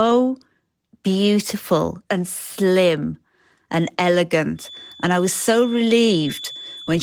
beautiful and slim and elegant. And I was so relieved when